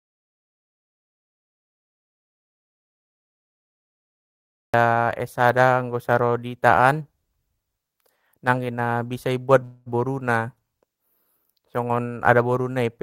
inda es sada anggo saro i ita an, nangge na bisa i buat boruna, songon adaboru nai pe